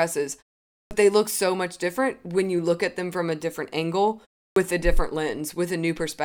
stresses, but they look so much different when you look at them from a different angle with a different lens, with a new